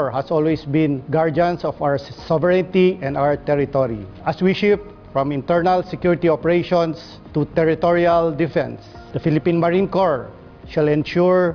has always been guardians of our sovereignty and our territory. As we shift from internal security operations to territorial defense, the Philippine Marine Corps shall ensure